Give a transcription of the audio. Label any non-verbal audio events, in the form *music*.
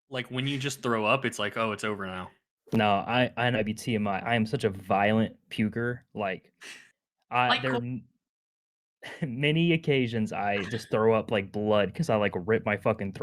like when you just throw up, it's like, oh, it's over now. No, I and might be TMI. I am such a violent puker. Like, I like, there are *laughs* many occasions I just throw up like blood because I like rip my fucking